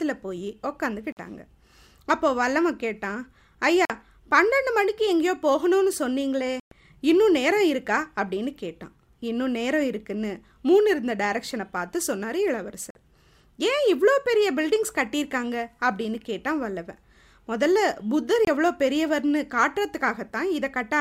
போய் உக்காந்துக்கிட்டாங்க அப்போ வல்லவன் கேட்டான் ஐயா பன்னெண்டு மணிக்கு எங்கேயோ போகணும்னு சொன்னீங்களே இன்னும் நேரம் இருக்கா அப்படின்னு கேட்டான் இன்னும் நேரம் இருக்குன்னு மூணு இருந்த டைரக்ஷனை பார்த்து சொன்னார் இளவரசர் ஏன் இவ்வளோ பெரிய பில்டிங்ஸ் கட்டியிருக்காங்க அப்படின்னு கேட்டான் வல்லவன் முதல்ல புத்தர் எவ்வளோ பெரியவர்னு காட்டுறதுக்காகத்தான் இதை கட்ட